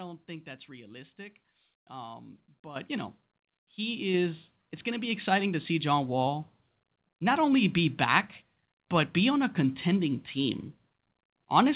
don't think that's realistic. Um, but, you know, he is, it's going to be exciting to see John Wall not only be back, but be on a contending team